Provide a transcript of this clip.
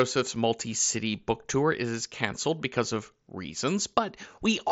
Joseph's multi city book tour is canceled because of reasons, but we